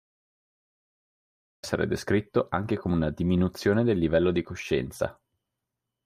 essere descritto anche come una diminuzione del livello di coscienza.